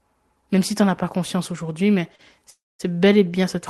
Même si tu n'en as pas conscience aujourd'hui, mais c'est bel et bien cette